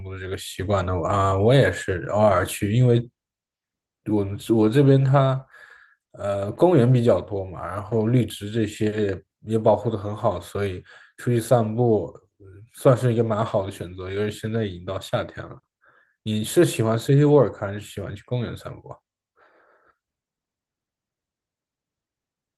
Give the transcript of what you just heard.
步的这个习惯的啊。我也是偶尔去，因为我们我这边它呃公园比较多嘛，然后绿植这些也也保护的很好，所以出去散步呃算是一个蛮好的选择。因为现在已经到夏天了，你是喜欢 city walk 还是喜欢去公园散步啊？